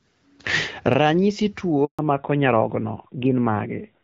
ranyisi tuo mamako nyarogno gin mage?